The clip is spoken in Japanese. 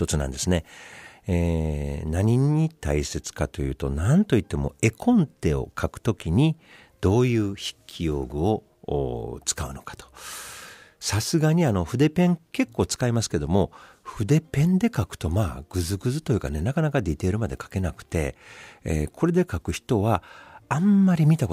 つなんですね。えー、何に大切かというと何といっても絵コンテを書くときにどういう筆記用具を使うのかと。さすがにあの筆ペン結構使いますけども筆ペンで書くとまあグズグズというかねなかなかディテールまで書けなくて、えー、これで書く人はあんまり見た